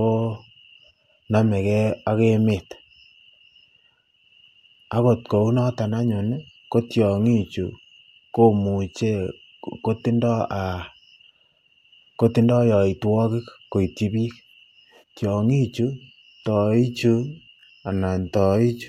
ko nomeke ak emet, akot kou noton anyun ko tiong'ichu komuche kotindo yoitwokik koityi biik, tiong'ichu toichu anan toichu